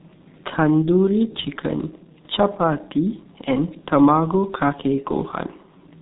Tandoori Chicken Chapati and Tamago Kake Gohan